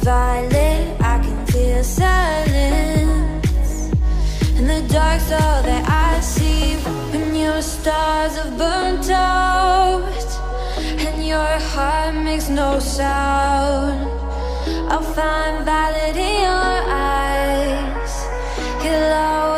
violet, I can feel silence And the dark's all that I see When your stars have burnt out And your heart makes no sound I'll find validity